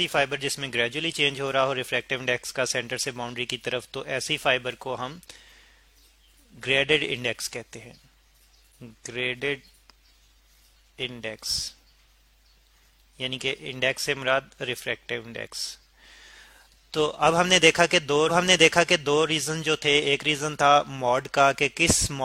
fibre جس میں gradually change ہو رہا ہو ریفریکٹیو انڈیکس کا سینٹر سے باؤنڈری کی طرف تو ایسی فائبر کو ہم گریڈیڈ انڈیکس کہتے ہیں گریڈیڈ انڈیکس یعنی کہ انڈیکس سے مراد ریفریکٹیو انڈیکس تو اب ہم نے دیکھا کہ دو ریزن جو تھے ایک ریزن تھا موڈ کا کہ کس